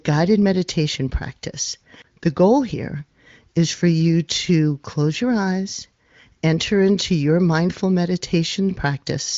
guided meditation practice. The goal here is for you to close your eyes enter into your mindful meditation practice